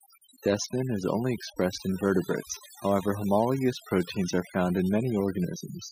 Desmin is only expressed in vertebrates, however homologous proteins are found in many organisms.